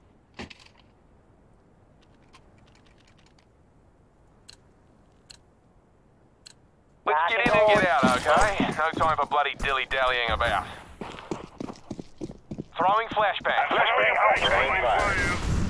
get in and get out, okay? No time for bloody dilly-dallying about. Throwing flashbang. Flashbang,